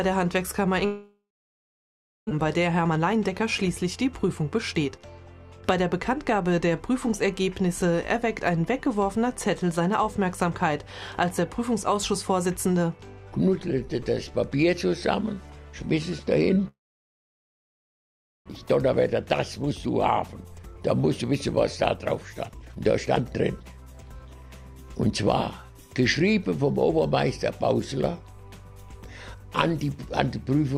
der Handwerkskammer in bei der Hermann Leiendecker schließlich die Prüfung besteht. Bei der Bekanntgabe der Prüfungsergebnisse erweckt ein weggeworfener Zettel seine Aufmerksamkeit, als der Prüfungsausschussvorsitzende knuddelte das Papier zusammen, schmiss es dahin. ich, Donnerwetter, das musst du haben. Da musst du wissen, was da drauf stand. Und Da stand drin. Und zwar geschrieben vom Obermeister Bausler an die, an die